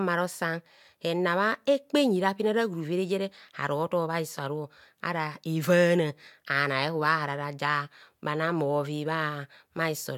mare osang henabhe hrkpa rapin a’woru vere haro tor bha hiso aru ara evana a’nai ehubharara ja bhana bhovi bha hidore,